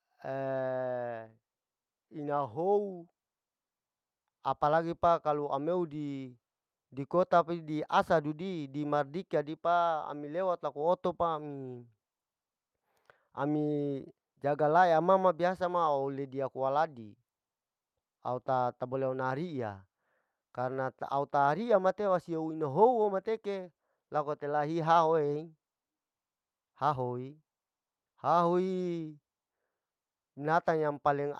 ina hou, apa lagi pa kalu ameo di di kota pi diasadu di, di mardika di pa, ami lewat laku oto pa ami, ami jaga laya ma ma biasa ma au ledi laku auladi, au tak bole au nakri'ya, karna au tak nakri'ya ma te waseu ina howo mateke, laku teli haho'i, haho'i haho'i binatang yang paling